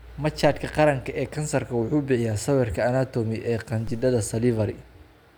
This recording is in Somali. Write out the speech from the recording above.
Machadka Qaranka ee Kansarka wuxuu bixiyaa sawirka anatomy ee qanjidhada salivary.